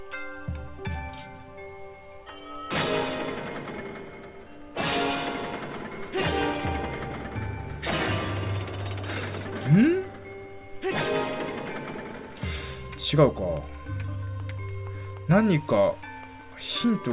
違うか何かヒント